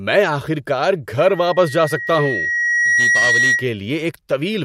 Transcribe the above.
میں آخر کار گھر واپس جا سکتا ہوں۔ دیپاولی کے لیے ایک طویل